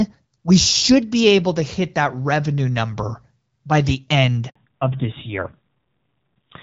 we should be able to hit that revenue number by the end of this year.